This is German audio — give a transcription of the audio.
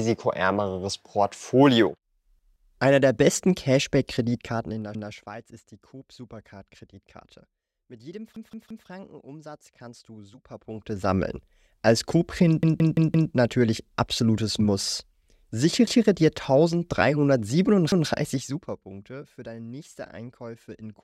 risikoärmeres Portfolio. Einer der besten Cashback-Kreditkarten in der Schweiz ist die Coop Supercard-Kreditkarte. Mit jedem Franken Umsatz kannst du Superpunkte sammeln. Als Coprint natürlich absolutes Muss. Sichere dir 1337 Superpunkte für deine nächste Einkäufe in